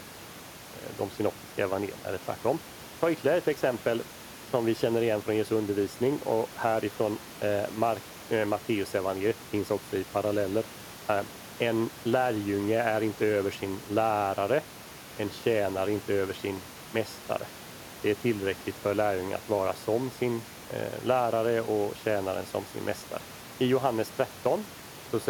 Eh, de synoptiska evangelierna, eller tvärtom. Ta ytterligare ett exempel som vi känner igen från Jesu undervisning och härifrån eh, Mark, eh, Matteus evangeliet finns också i paralleller. Eh, en lärjunge är inte över sin lärare. En tjänare inte över sin mästare. Det är tillräckligt för lärjungen att vara som sin eh, lärare och tjänaren som sin mästare. I Johannes 13 så